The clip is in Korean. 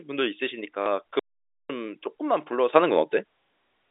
분들 있으시니까 좀 조금만 불러서 하는 건 어때?